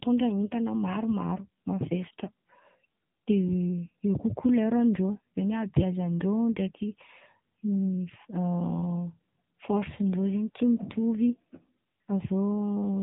mitôndra entan̈a maromaro mavesatra, de eo ko kolerandreo, eo habeazandreo ndraiky hi- fôrsandreo zen̈y tsy mitovy, avy eo